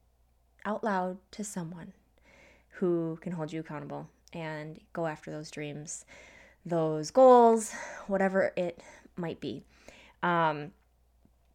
out loud to someone who can hold you accountable and go after those dreams those goals, whatever it might be. Um,